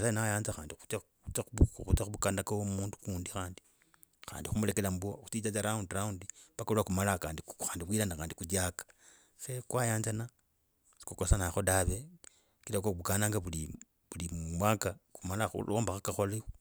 ave na ayanza kudzie kuvukanako wo mundu kandi. Khandi khumleke tsa mbwo kudzie dza round round mpaka iwo kumala kandi kuirana kandi kuchaga khe khwayanzana si kukosanako dave. Kidogo kuvukana vuli mwaka, kumala kulombako ko khwali